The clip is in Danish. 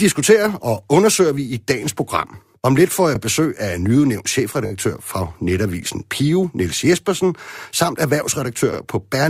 diskuterer og undersøger vi i dagens program. Om lidt får jeg besøg af nyudnævnt chefredaktør fra Netavisen Pio, Niels Jespersen, samt erhvervsredaktør på